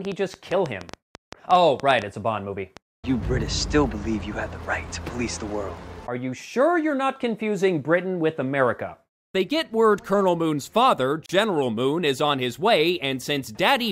he just kill him? Oh, right, it's a Bond movie. You British still believe you have the right to police the world. Are you sure you're not confusing Britain with America? They get word Colonel Moon's father, General Moon, is on his way, and since Daddy